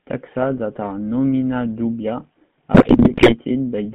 Taxa that are "nomina dubia" are indicated by the